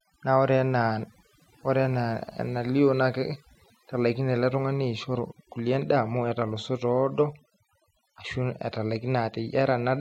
Na ore enaa enalio na ketalaikine ele tung'ani aishoo kulie endaa amu eeta oloisotoo oodo, ashu etalaikine ateyiara ena